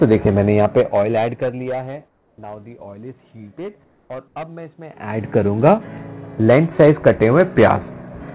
तो देखिए मैंने यहाँ पे ऑयल ऐड कर लिया है now the oil is heated और अब मैं इसमें ऐड करूँगा लेंथ साइज़ कटे हुए प्याज